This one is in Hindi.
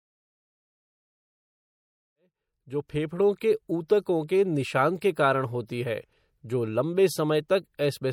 एक पुरानी फेफड़ों की बीमारी है जो फेफड़ों के ऊतकों के निशान के कारण होती है, जो लंबे समय तक